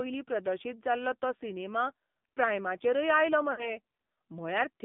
पयलीं प्रदर्शीत जाल्लो तो सिनेमा प्रायमाचेरय आयलो म्हळ्यार